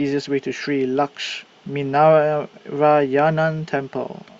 easiest Way to Shree Temple